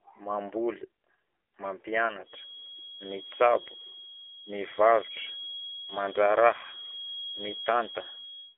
Mamboly, mampianatra, mitsabo, mivarotra, mandraharaha, mitantagna